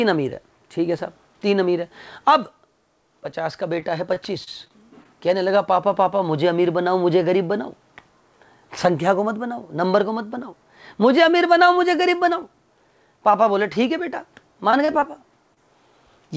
अमीर है ठीक है साहब तीन अमीर है अब पचास का बेटा है पच्चीस कहने लगा पापा पापा मुझे अमीर बनाओ मुझे गरीब बनाओ संख्या को मत बनाओ नंबर को मत बनाओ मुझे अमीर बनाओ मुझे गरीब बनाओ पापा बोले ठीक है बेटा मान गए पापा